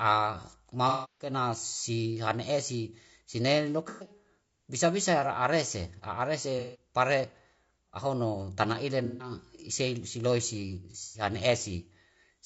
mau na si ane esi sine loke bisa bisa ara rese a'arese pare ahono tana ile na ise siloi si, si hane esi